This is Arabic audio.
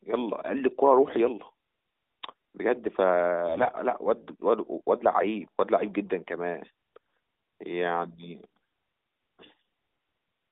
يلا قال لي الكوره روح يلا بجد فلا لا لا، واد واد واد لعيب واد لعيب جدا كمان يعني